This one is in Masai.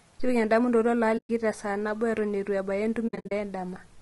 tipika endamunoto laaliki tesaa nabo eton eitu ebaya entumo e daa e dama